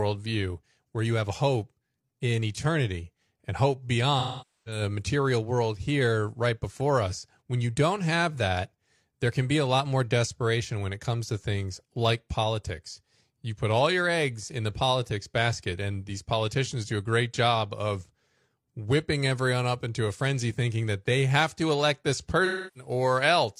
worldview, where you have hope in eternity and hope beyond the material world here right before us, when you don't have that, there can be a lot more desperation when it comes to things like politics you put all your eggs in the politics basket, and these politicians do a great job of whipping everyone up into a frenzy, thinking that they have to elect this person or else